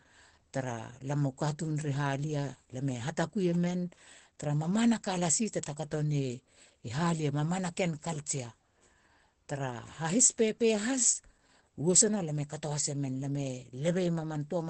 tara lam u katun ri halia. llam e hatakui emen tra mamana ken culture tra hahis pepe has wisono lam e kato hasemen. me lebeiema man tua